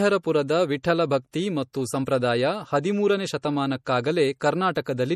ಪಂಢರಪುರದ ವಿಟ್ಠಲಭಕ್ತಿ ಮತ್ತು ಸಂಪ್ರದಾಯ ಹದಿಮೂರನೆಯ ಶತಮಾನಕ್ಕಾಗಲೇ ಕರ್ನಾಟಕದಲ್ಲಿ